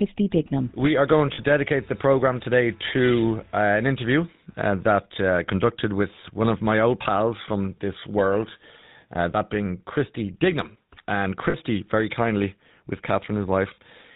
Christy Dignam. We are going to dedicate the programme today to uh, an interview uh, that uh, conducted with one of my old pals from this world, uh, that being Christy Dignam. And Christy, very kindly, with Catherine, his wife,